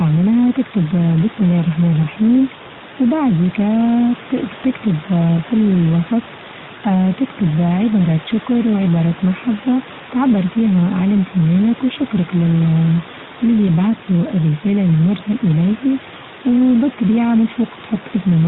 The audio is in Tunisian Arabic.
تعملها تكتب آآ بسم الله الرحمن الرحيم، وبعديكا تكتب آآ في الوسط آآ تكتب عبارات شكر وعبارات محبة تعبر فيها على امتنانك وشكرك لل-للى باعتلو الرسالة للمرسل إليه وبالطبيعة من فوق تحط أسم